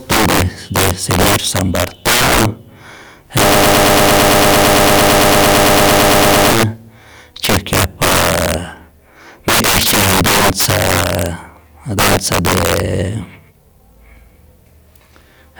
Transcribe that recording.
del del señor san bartolo, jenä tzyäjkyajpa mi ejtzyaje danza danza de